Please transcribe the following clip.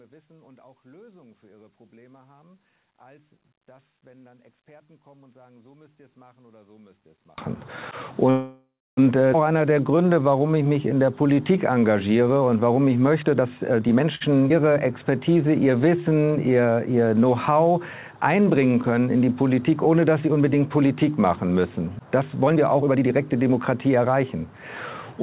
wissen und auch Lösungen für ihre Probleme haben, als dass, wenn dann Experten kommen und sagen, so müsst ihr es machen oder so müsst ihr es machen. Und äh, auch einer der Gründe, warum ich mich in der Politik engagiere und warum ich möchte, dass äh, die Menschen ihre Expertise, ihr Wissen, ihr, ihr Know-how einbringen können in die Politik, ohne dass sie unbedingt Politik machen müssen. Das wollen wir auch über die direkte Demokratie erreichen.